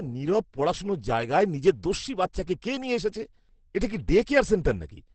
নীরব পড়াশোনার জায়গায় নিজের দস্যি বাচ্চাকে কে নিয়ে এসেছে? এটা কি ডে কেয়ার সেন্টার নাকি!